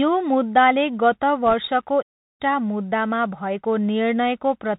मुद्दाले गत वर्षको एउटा मुद्दामा भएको निर्णयको